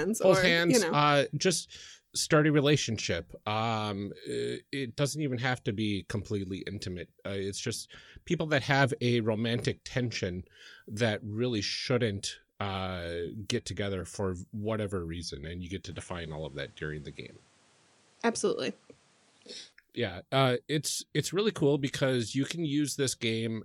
hands, hold or, hands. You know. uh, just start a relationship. Um, it doesn't even have to be completely intimate. Uh, it's just people that have a romantic tension that really shouldn't uh, get together for whatever reason, and you get to define all of that during the game. Absolutely yeah uh, it's it's really cool because you can use this game